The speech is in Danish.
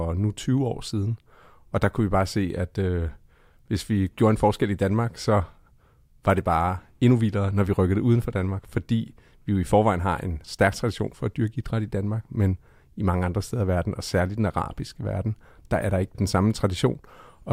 nu 20 år siden. Og der kunne vi bare se, at øh, hvis vi gjorde en forskel i Danmark, så var det bare endnu vildere, når vi rykkede uden for Danmark, fordi vi jo i forvejen har en stærk tradition for at dyrke idræt i Danmark, men i mange andre steder i verden, og særligt den arabiske verden, der er der ikke den samme tradition, og